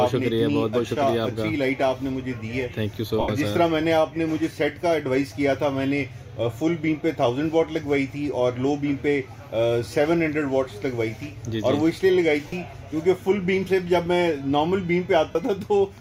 आपने अच्छा, अच्छी लाइट आपने मुझे दी है थैंक यू सो और जिस तरह मैंने आपने मुझे सेट का एडवाइस किया था मैंने फुल बीम पे थाउजेंड वॉट लगवाई थी और लो बीम पे सेवन हंड्रेड तक लगवाई थी जी, और जी. वो इसलिए लगाई थी क्योंकि फुल बीम से जब मैं नॉर्मल बीम पे आता था तो